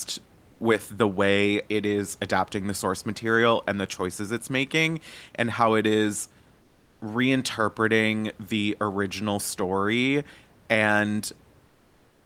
with the way it is adapting the source material and the choices it's making and how it is reinterpreting the original story and